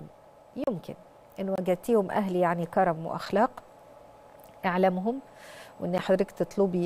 يمكن ان وجدتيهم اهل يعني كرم واخلاق اعلامهم وان حضرتك تطلبي